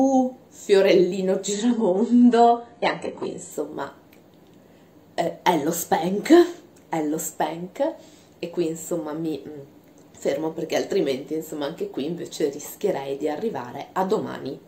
Lulu, Fiorellino Giramondo e anche qui insomma eh, lo Spank, lo Spank e qui insomma mi mm, fermo perché altrimenti insomma anche qui invece rischierei di arrivare a domani